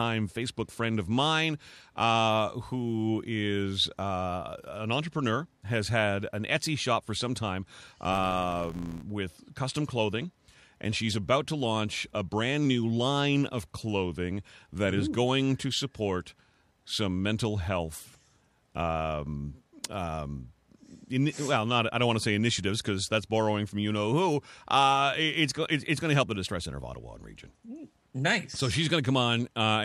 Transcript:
Facebook friend of mine uh, who is uh, an entrepreneur, has had an Etsy shop for some time um, with custom clothing and she's about to launch a brand new line of clothing that is going to support some mental health um, um, in, well, not I don't want to say initiatives because that's borrowing from you know who. Uh, it's it's, it's going to help the Distress Center of Ottawa and region. Nice. So she's going to come on uh,